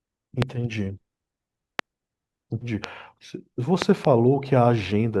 entendi, entendi. Se- Você falou que a agenda,